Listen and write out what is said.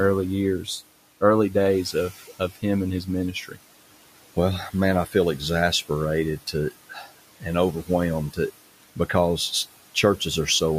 early years, early days of, of him and his ministry? Well, man, I feel exasperated to and overwhelmed to, because churches are so